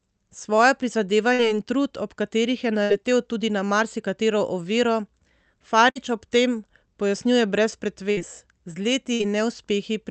Svoja prizadevanja in trud, ob katerih je naletel tudi na marsikatero oviro, Farič ob tem pojasnjuje brez pretvez: 'Z leti in neuspehi